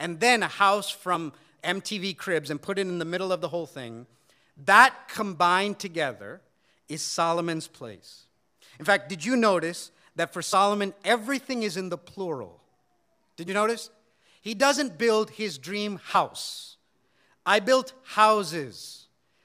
and then a house from MTV Cribs and put it in the middle of the whole thing, that combined together is Solomon's place. In fact, did you notice that for Solomon, everything is in the plural? Did you notice? He doesn't build his dream house. I built houses.